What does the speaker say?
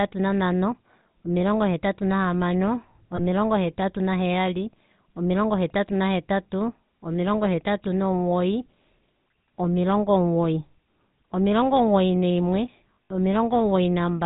nanhano omilongo hetatu nahamano omilongo hetatu heyali omilongo hetatu hetatu omilongo hetatu nomugoyi omilongo omugoyi omilongo omugoyi naimwe omilongo omugoyi nambali